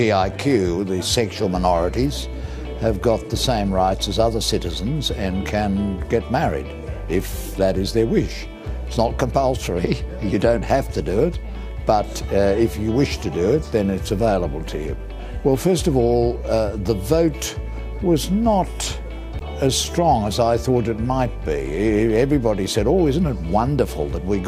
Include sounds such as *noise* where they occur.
LGBTIQ, the sexual minorities, have got the same rights as other citizens and can get married if that is their wish. It's not compulsory, *laughs* you don't have to do it, but uh, if you wish to do it, then it's available to you. Well, first of all, uh, the vote was not as strong as I thought it might be. Everybody said, oh, isn't it wonderful that we